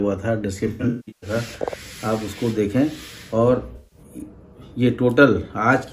हुआ था डिस्क्रिप्शन भी दिया था आप उसको देखें और ये टोटल आज